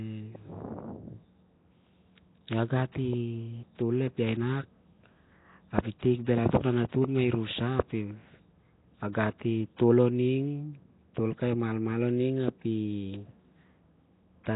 gat i tol ep iai nak i tik belal tok na natun ma i ru sah, a pagat i tol a ning i tol kai malmal a ning